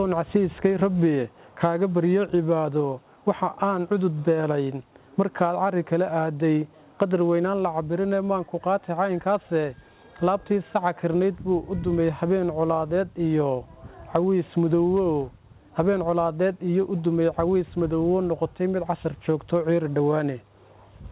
casiiskay rabbi kaaga baryo cibaado waxa aan cudud beelayn markaad carri kala aaday qadar weynaan la cabirine maanku qaatay caynkaase laabtii saca kirnayd buu u dumay habeen colaadeed iyo cawiis mudowow habeen colaadeed iyo u dumay cawiis madowo noqotay mid casar joogto ciira dhowaane